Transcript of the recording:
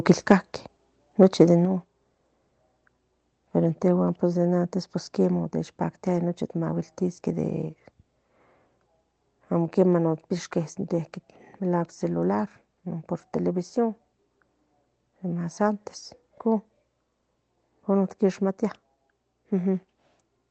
quilcatque nochi de non pero in tejuan pues antes in non neshecpactiaba maguiltis amo opiaya in celular o televisión más antes icon icon quishmatia